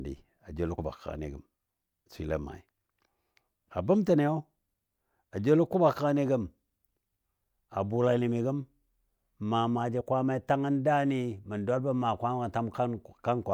məndi a joulo kʊb a kəgani gəmi swɨle maai. A bəmtəniyo a joulo kʊb a kəgani gəmi a bʊlalɨ mi gəm n maa maaji Kwaamai təngən daani mə dwalbɔ maa kwamagɔ mə tam kan kan